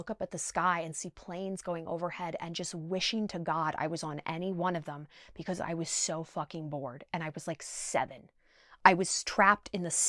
look up at the sky and see planes going overhead and just wishing to God I was on any one of them because I was so fucking bored and I was like 7. I was trapped in the